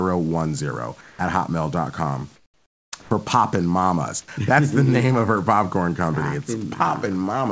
2010 at hotmail.com for Poppin' Mamas. That's the name of her popcorn company. Poppin it's Poppin' Mamas.